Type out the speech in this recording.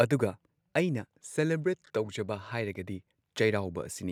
ꯑꯗꯨꯒ ꯑꯩꯅ ꯁꯦꯂꯦꯕ꯭ꯔꯦꯠ ꯇꯧꯖꯕ ꯍꯥꯏꯔꯒꯗꯤ ꯆꯩꯔꯥꯎꯕ ꯑꯁꯤꯅꯤ꯫